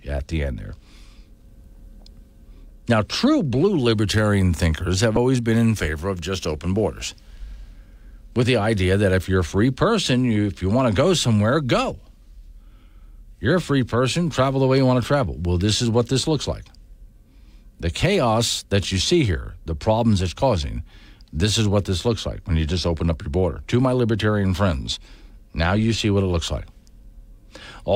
at the end there. Now, true blue libertarian thinkers have always been in favor of just open borders, with the idea that if you're a free person, you, if you want to go somewhere, go. You're a free person. Travel the way you want to travel. Well, this is what this looks like. The chaos that you see here, the problems it's causing, this is what this looks like when you just open up your border. To my libertarian friends, now you see what it looks like.